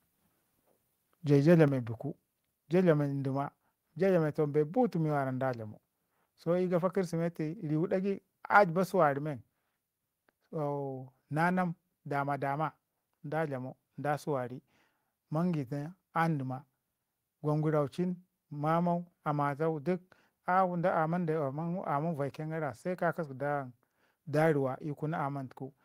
jayi ja dlame tawan bee putu mi nda dlamau so gafa kirsimeti riwa ɗagai a jiba suwari men, o nanam dama dama da dlaman da suwari mangina a dəma gwanguraucin mamau amatau duk aman vaiken gara se kakasəku dan dariwa ii kun amantuku